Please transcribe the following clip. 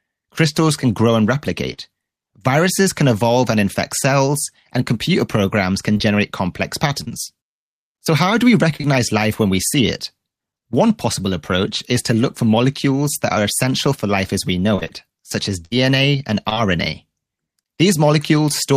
crystals can grow and replicate, viruses can evolve and infect cells, and computer programs can generate complex patterns. So, how do we recognize life when we see it? One possible approach is to look for molecules that are essential for life as we know it, such as DNA and RNA. These molecules store